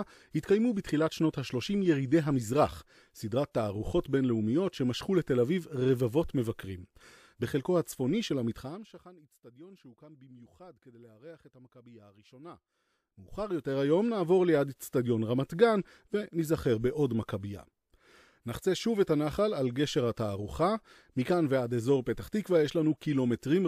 התקיימו בתחילת שנות ה-30 ירידי המזרח, סדרת תערוכות בינלאומיות שמשכו לתל אביב רבבות מבקרים. בחלקו הצפוני של המתחם שכן איצטדיון שהוקם במיוחד כדי לארח את המכבייה הראשונה. מאוחר יותר היום נעבור ליד אצטדיון רמת גן וניזכר בעוד מכבייה. נחצה שוב את הנחל על גשר התערוכה, מכאן ועד אזור פתח תקווה יש לנו קילומטרים